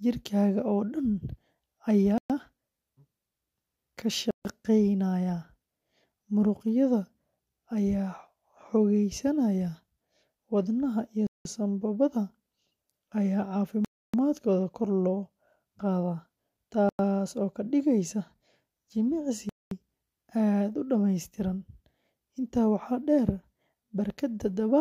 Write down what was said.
jirkaaga oo dhan ayaa ka shaqeynaya; muruqyada ayaa xoogaysanaya, wadnaha iyo sambabada ayaa caafimaadkooda kor loo qaadaa, taas oo ka dhigaysa jimicsi aad u dhammeystiran. Intaa waxaa dheer, barkadda